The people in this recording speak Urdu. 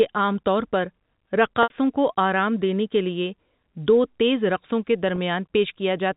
عام طور پر رقاصوں کو آرام دینے کے لیے دو تیز رقصوں کے درمیان پیش کیا جاتا